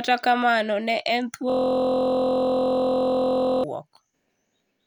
Kata kamano ne en thuolo buok.